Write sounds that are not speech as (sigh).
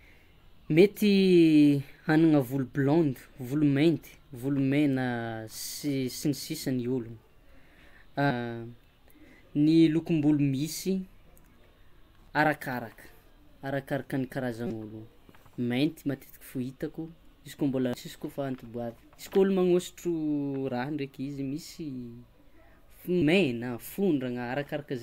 Mety hagnana volo blonde, volo mainty, volo mena sy ny sisa ny ologno (hesitation) ny lokombolo misy arakaraka arakaraka ny karazan'ologno, mainty matetiky foitako izy koa mbola fôtsy izy kôfa anti-bavy misy koa ologno magnosotro raha ndreky izy izy misy (hesitation) mena, fondrana arakaraka